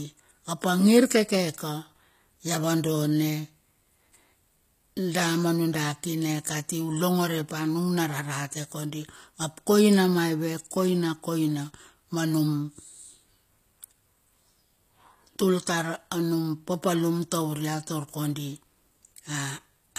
ap a ngir kekeka ia va done da ma nuda kine kati. Ulongore pa nung na rarate kondi ap koina maive koina koina ma num tul tar a num papalum taur ia tar kondi, a